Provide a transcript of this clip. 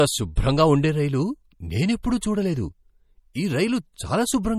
శుభ్రంగా ఉండే రైలు నేనెప్పుడూ చూడలేదు! ఈ రైలు చాలా శుభ్రంగా